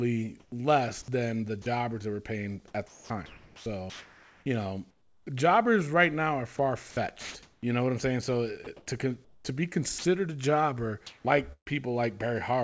less than the jobbers they were paying at the time so you know jobbers right now are far fetched. You know what I'm saying? So uh, to con- to be considered a jobber, like people like Barry